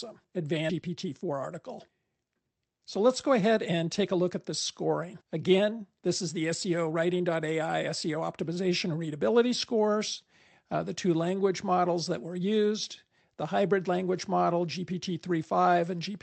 advantage GPT 4 article. So let's go ahead and take a look at this scoring. Again, this is the SEO Writing.ai SEO Optimization Readability Scores uh, the two language models that were used the hybrid language model, GPT 3.5 and